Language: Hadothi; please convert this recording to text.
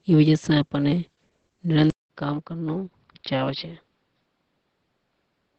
ई वजह से हमें निरंतर काम करनो चावे।